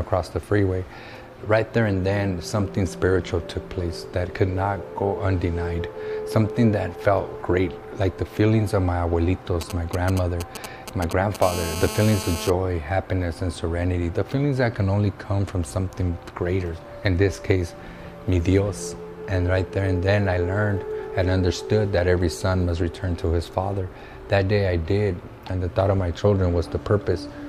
across the freeway, right there and then something spiritual took place that could not go undenied something that felt great, like the feelings of my abuelitos, my grandmother, my grandfather, the feelings of joy, happiness, and serenity, the feelings that can only come from something greater, in this case, mi Dios. And right there and then I learned and understood that every son must return to his father. That day I did, and the thought of my children was the purpose